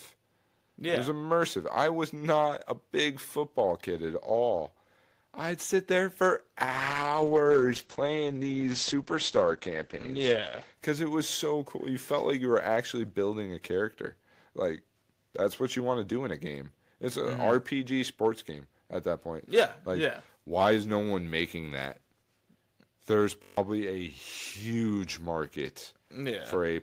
Yeah. It was immersive. I was not a big football kid at all. I'd sit there for hours playing these superstar campaigns. Yeah. Because it was so cool. You felt like you were actually building a character. Like, that's what you want to do in a game. It's an mm-hmm. RPG sports game at that point. Yeah. Like, yeah. why is no one making that? there's probably a huge market yeah. for a